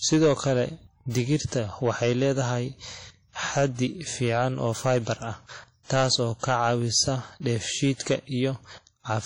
Sidoo kale, digirta waxay leedahay xaddi fiican oo fiiber ah, taas oo ka caawisa dheefshiidka iyo